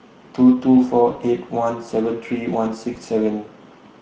two two four eight one seven three one six seven